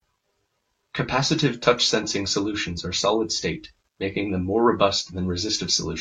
Capacitive touch sensing solutions are solid state, making them more robust than resistive